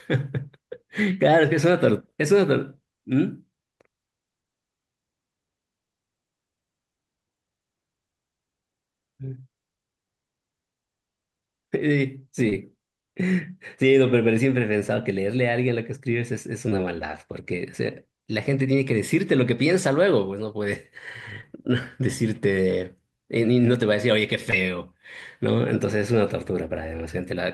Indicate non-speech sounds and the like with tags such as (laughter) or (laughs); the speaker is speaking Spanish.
(laughs) claro, es que es una tortura. Es una tor- ¿Mm? Sí, (laughs) sí. Sí, no, pero, pero siempre he pensado que leerle a alguien lo que escribes es, es una maldad, porque o sea, la gente tiene que decirte lo que piensa luego, pues no puede (laughs) decirte, y ni- no te va a decir, oye, qué feo, ¿no? Entonces es una tortura para demás gente, la,